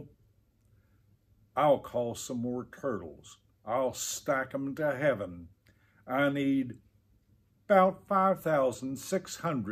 I'll call some more turtles. I'll stack 'em to heaven. I need about 5,607.